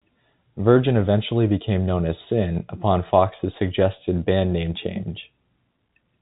Virgin eventually became known as Sin upon Fox's suggested band name change.